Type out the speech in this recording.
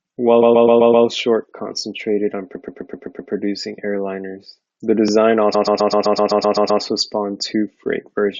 While Short concentrated on producing airliners, the design also spawned two freight